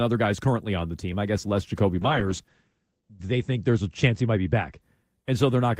other guys currently on the team, I guess less Jakobi Meyers, they think there's a chance he might be back. And so they're not